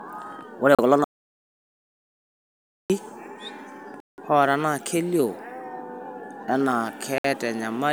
ore kulo naa oora naa kelio naa keeta enyamali